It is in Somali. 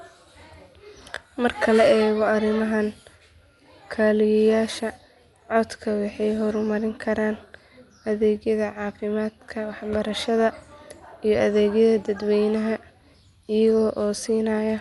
Marka la eego arrimahan kaaliyaasha codka waxay horumarin karaan adeegyada caafimaadka waxbarashada iyo adeegyada dadweynaha iyaga oo siinaya